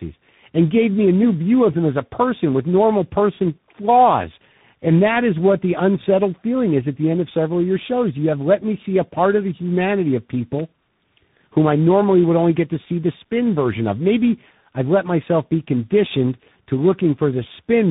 and gave me a new view of him as a person with normal person flaws. And that is what the unsettled feeling is at the end of several of your shows. You have let me see a part of the humanity of people whom I normally would only get to see the spin version of. Maybe I've let myself be conditioned to looking for the spin